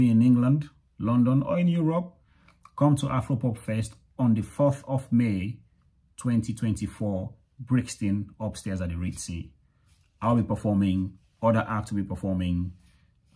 be in England, London or in Europe, come to Afropop Fest on the 4th of May 2024, Brixton, upstairs at the Ritzy. I'll be performing, other acts will be performing